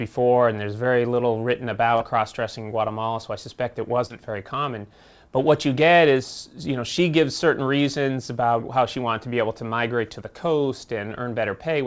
before, and there's very little written about cross-dressing in Guatemala, so I suspect it wasn't very common. But what you get is, you know, she gives certain reasons about how she wanted to be able to migrate to the coast and earn better pay,